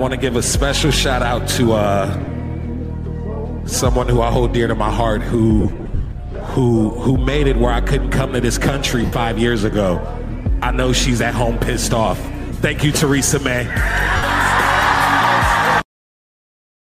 want to give a special shout out to uh, someone who I hold dear to my heart who who who made it where I couldn't come to this country five years ago. I know she's at home pissed off. Thank you, Theresa May.